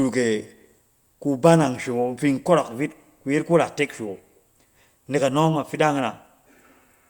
e kubanang hywe wo, in fin kɔrɔk vit, kuyet kuratek hywɛ wo. Nek anɔng, afidang in ate